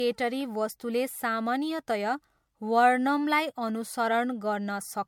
वस्तुले सामान्यतया वर्णमलाई अनुसरण गर्न